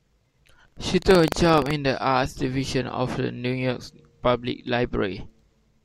She took a job in the art division of the New York Public Library.